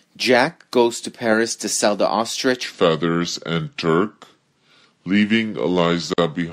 Jack goes to Paris to sell the ostrich feathers and Turk, leaving Eliza